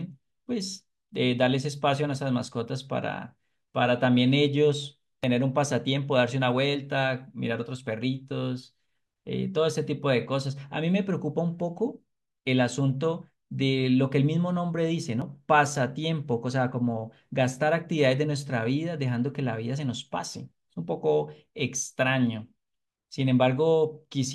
pues, de darles espacio a nuestras mascotas para, para también ellos tener un pasatiempo, darse una vuelta, mirar otros perritos, eh, todo ese tipo de cosas. A mí me preocupa un poco el asunto de lo que el mismo nombre dice, ¿no? Pasatiempo, o sea, como gastar actividades de nuestra vida, dejando que la vida se nos pase. Es un poco extraño. Sin embargo,